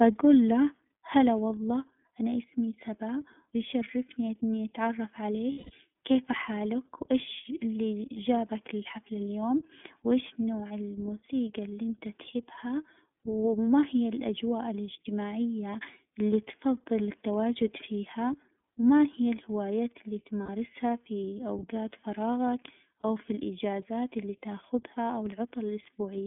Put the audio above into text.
بجول له هلا والله، أنا اسمي سبا، ويشرفني إني أتعرّف عليك، كيف حالك؟ إيش اللي جابك للحفل اليوم؟ و إيش نوع الموسيجى اللي أنت تحبها؟ وما هي الأجواء الإجتماعية اللي تفظل التواجد فيها؟ و ما هي الهوايات اللي تمارسها في أوجات فراغك أو في الإجازات اللي تأخذها أوالعطل الأسبوعية؟